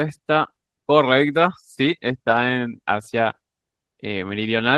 Respuesta correcta, sí, está en Asia eh, meridional